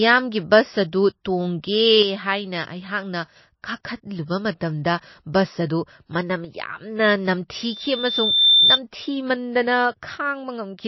ꯃꯤꯌꯥꯝꯒꯤ ꯕꯁ ꯑꯗꯨ ꯇꯣꯡꯒꯦ ꯍꯥꯏꯅ ꯑꯩꯍꯥꯛꯅ ꯀꯥꯈꯠꯂꯨꯕ ꯃꯇꯝꯗ ꯕꯁ ꯑꯗꯨ ꯃꯅꯝ ꯌꯥꯝꯅ ꯅꯝꯊꯤꯈꯤ ꯑꯃꯁꯨꯡ ꯅꯝꯊꯤꯃꯟꯗꯅ ꯈꯥꯡꯕ ꯉꯝꯈꯤꯗꯦ